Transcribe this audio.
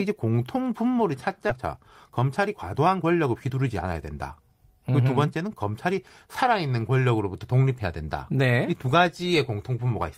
이제 공통 분모를 찾자면 자, 검찰이 과도한 권력을 휘두르지 않아야 된다. 그리고 두 번째는 검찰이 살아있는 권력으로부터 독립해야 된다. 네. 이두 가지의 공통 분모가